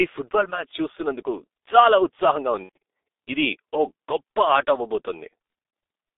ఈ football match చూస్తున్నందుకు చాలా ఉత్సాహంగా ఉంది! ఇది ఓ గొప్ప ఆట అవబోతోంది.